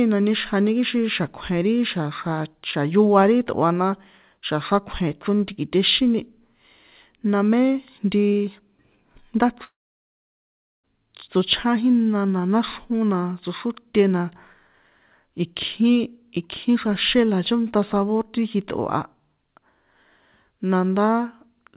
na nixjani íxin xa̱ kjue̱n ri xa̱kjue̱n xa̱yoa ri ṭꞌo̱, na xa̱ xrakjue̱ chroni ti̱ki̱texini, namé ntii, ndáchroni tsochján jína na náxrjón na, tsoxróte na, ikjí, íkjín xraxé na chónṭa sabor ti jiṭꞌo̱ a, nandá,